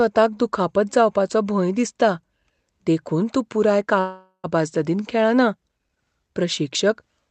स्वताक दुखापत जावपाचो भंय दिसता, देखून तूं पुराय कापाजदादीन खेळना. प्रशिक्षक